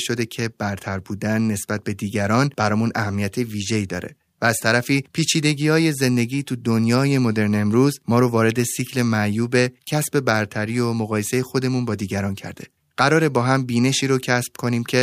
شده که برتر بودن نسبت به دیگران برامون اهمیت ویژه‌ای داره و از طرفی پیچیدگی های زندگی تو دنیای مدرن امروز ما رو وارد سیکل معیوب کسب برتری و مقایسه خودمون با دیگران کرده. قراره با هم بینشی رو کسب کنیم که